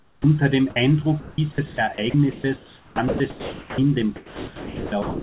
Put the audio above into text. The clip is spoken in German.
Unter dem Eindruck dieses Ereignisses wandte sich Green dem christlichen Glauben